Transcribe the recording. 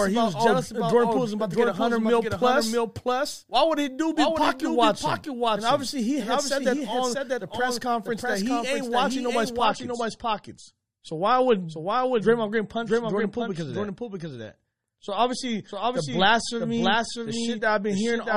he was jealous about, oh, uh, Jordan Poole is about to get 100 mil plus. Why would he do be pocket watching? And obviously, he had said that on the press conference that he ain't watching nobody's pockets. So, why would Draymond Green punch Jordan Poole because of that? So, obviously, the blasphemy, the shit that I've been hearing on